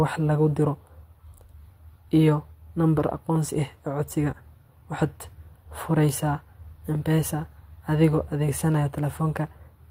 wax lagu diro paybill number iyo lambarka aqoonsiga ee codsigaaga. Waxaad fureysaa M-Pesa adigoo adeegsanaya taleefankaaga